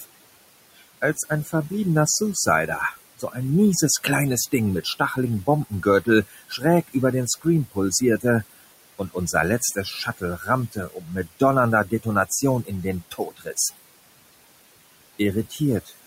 Als ein verbliebener Suicider so ein mieses kleines Ding mit stacheligem Bombengürtel schräg über den Screen pulsierte und unser letztes Shuttle rammte und mit donnernder Detonation in den Tod riss. Irritiert